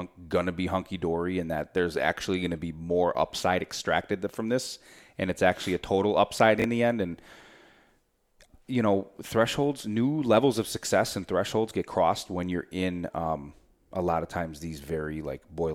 gonna be hunky dory and that there's actually gonna be more upside extracted from this, and it's actually a total upside in the end. And you know, thresholds, new levels of success and thresholds get crossed when you're in um, a lot of times these very like boiling